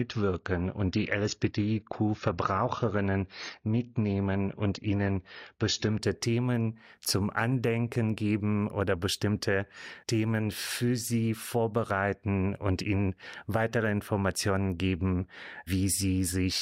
mitwirken und die LSBTQ-Verbraucherinnen mitnehmen und ihnen bestimmte Themen zum Andenken geben oder bestimmte Themen für sie vorbereiten und ihnen weitere Informationen geben, wie sie sich